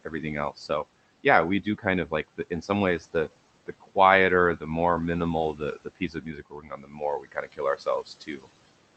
everything else. So yeah, we do kind of like the, in some ways the the quieter, the more minimal the the piece of music we're working on, the more we kind of kill ourselves to